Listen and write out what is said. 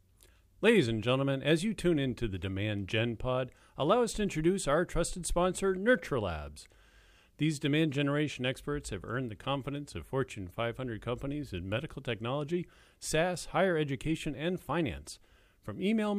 Ladies and gentlemen, as you tune into the Demand Gen Pod, allow us to introduce our trusted sponsor, Nurture Labs. These demand generation experts have earned the confidence of Fortune 500 companies in medical technology, SaaS, higher education, and finance. From email